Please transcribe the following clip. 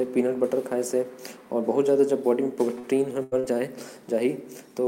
मुंह महक सकत